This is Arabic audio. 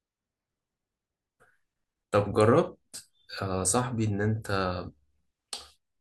طب جرب آه صاحبي ان انت